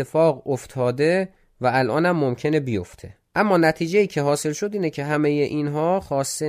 اتفاق افتاده و الان هم ممکنه بیفته اما نتیجه ای که حاصل شد اینه که همه اینها خاصه